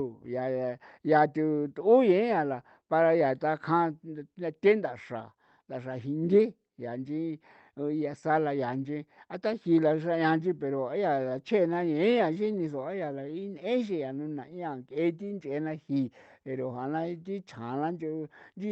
ya ya thu t'uye a la ta la para yaa takjan the ndaxra ndaxra jinthe yaa nchi ya sala yaa nchin a taji la xra nchi pero ayaa la chjena yean ixin nisua' ean ya la jinea xan yaa nunaa yaa ke'e thi nch'e na ji'i pero ja'ana thi chja la nch'u nchi